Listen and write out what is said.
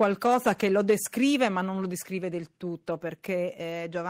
qualcosa che lo descrive ma non lo descrive del tutto perché eh,